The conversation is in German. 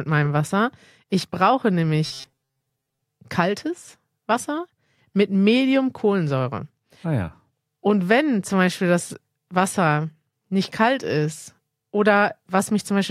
meinem Wasser. Ich brauche nämlich kaltes Wasser mit Medium Kohlensäure. Ah ja. Und wenn zum Beispiel das Wasser nicht kalt ist, oder was mich zum Beispiel